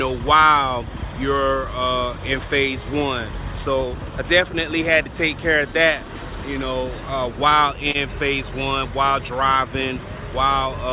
know, while you're uh, in phase one. So I definitely had to take care of that you know, uh, while in phase one, while driving, while